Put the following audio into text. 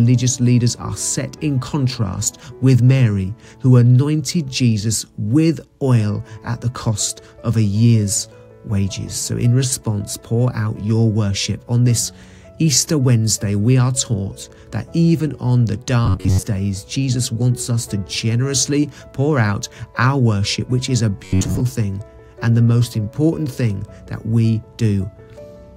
religious leaders are set in contrast with Mary, who anointed Jesus with oil at the cost of a year's wages. So, in response, pour out your worship. On this Easter Wednesday, we are taught that even on the darkest days, Jesus wants us to generously pour out our worship, which is a beautiful thing and the most important thing that we do.